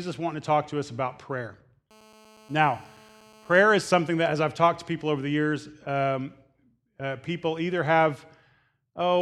wanting to talk to us about prayer. Now, prayer is something that, as I've talked to people over the years, um, uh, people either have, oh,